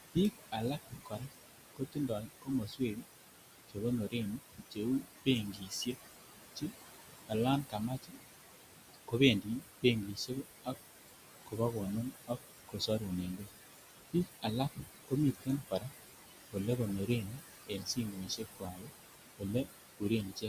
bik alak kora kotindoi komoswek Che konoren kou benkisiek Che olon kamach ii kobendi benkisiek ak kobokonem ak kosurunengei